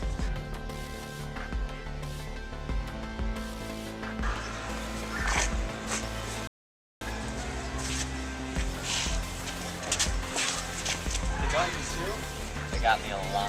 They got me a long